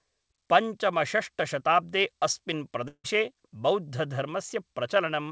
पञ्चमषष्ठशताब्दे अस्मिन् प्रदेशे बौद्धधर्मस्य प्रचलनम्